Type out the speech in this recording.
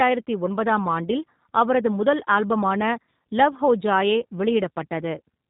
இரண்டாயிரத்து ஒன்பதாம் ஆண்டில், அவரது முதல் ஆல்பமான லவ் ஹோ ஜாயே வெளியிடப்பட்டது.